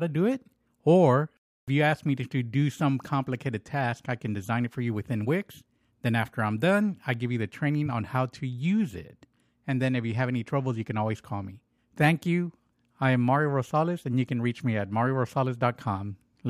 to do it. Or if you ask me to, to do some complicated task, I can design it for you within Wix. Then after I'm done, I give you the training on how to use it. And then if you have any troubles, you can always call me. Thank you. I am Mario Rosales, and you can reach me at mariorosales.com.